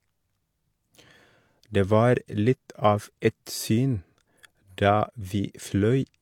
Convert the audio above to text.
- Det var litt av et syn da vi fløy